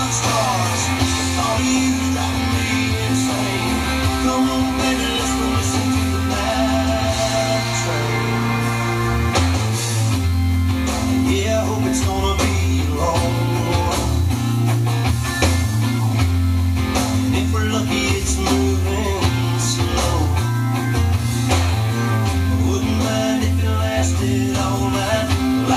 moment.